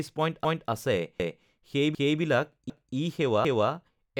point আছে সেইবিলাক ই-সেৱা